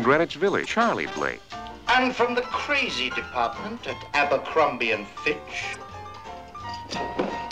Greenwich Village, Charlie Blake. And from the crazy department at Abercrombie and Fitch.